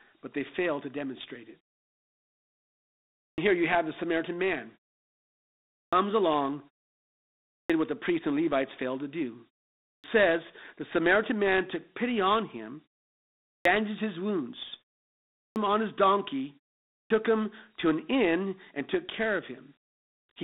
but they failed to demonstrate it. here you have the Samaritan man who comes along did what the priests and Levites failed to do. And says the Samaritan man took pity on him, he bandaged his wounds, him on his donkey, took him to an inn and took care of him. He